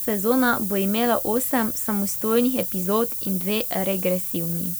sezona bo imela osem samostojnih epizod in dve regresivni.